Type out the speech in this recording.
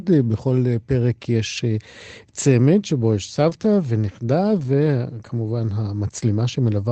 בכל פרק יש צמד שבו יש סבתא ונכדה, וכמובן המצלמה שמלווה